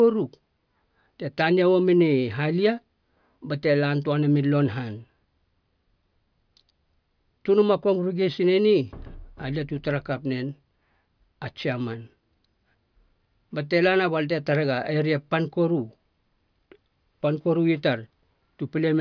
koru, te tania ua men i halia bate lan toa nami lonhan. Tönomo a kongrigasin eni, alia tu tarakap nen, a tsiaman, bate lana bal te tarega eria e pan koru, e pan korui tar tu pile